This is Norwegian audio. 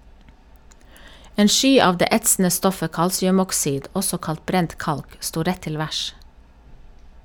En sky av det etsende stoffet kalsiumoksid, også kalt brent kalk, sto rett til værs.